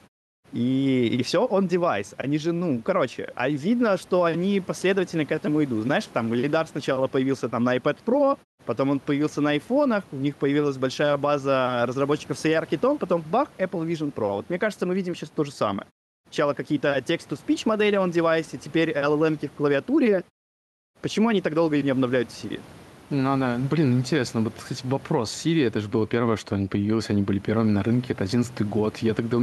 И, и все, он девайс. Они же, ну, короче, а видно, что они последовательно к этому идут. Знаешь, там лидар сначала появился там на iPad Pro, потом он появился на айфонах, у них появилась большая база разработчиков с AR-китом, потом бах, Apple Vision Pro. Вот мне кажется, мы видим сейчас то же самое. Сначала какие-то текст-to-speech модели он девайсе, теперь LLM в клавиатуре. Почему они так долго не обновляют Siri? Ну а, да, блин, интересно, вот, кстати, вопрос. Сирии, это же было первое, что они появилось, они были первыми на рынке, это одиннадцатый год. Я тогда у